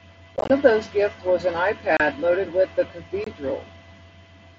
One of those gifts was an iPad loaded with "The Cathedral".